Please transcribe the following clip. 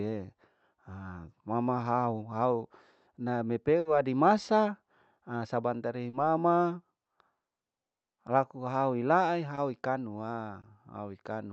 re, ha mama hau hau inamepewa dimasa aasabantare di mama laku hau ilai hau ikanuwa hau ikanuwa,